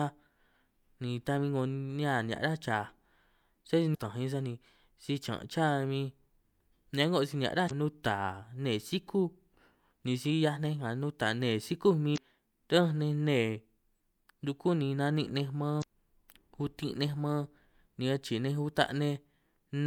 ni ta min 'ngo nihia' ráj chaj, sé sta'anj huin, sani si chiñan' cha huin ni a'ngo si nihia' ráj nuta nnee sikúj, ni si 'hiaj nej nga nuta nnee sikúj huin ránj nej nnee, dukú ni na'nin' nej man utin' nej man ni achii nej uta nej nne,